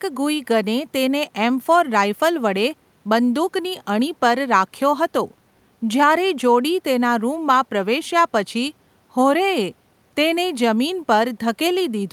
મેકગુઇગને તેને M four rifle વડે બંદૂકની અણી પર રાખ્યો હતો જ્યારે જોડી તેના રૂમમાં પ્રવેશ્યા પછી હોરેએ તેને જમીન પર ધકેલી દીધો